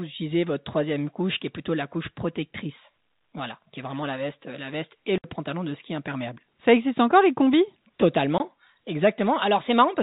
utilisez votre troisième couche, qui est plutôt la couche protectrice. Voilà, qui est vraiment la veste, euh, la veste et le pantalon de ski imperméable. Ça existe encore les combis Totalement. Exactement. Alors c'est marrant